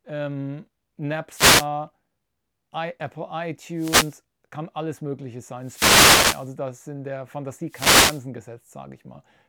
ähm, Napster, I Apple iTunes, kann alles Mögliche sein. Spotify, also da sind der Fantasie keine Grenzen gesetzt, sage ich mal.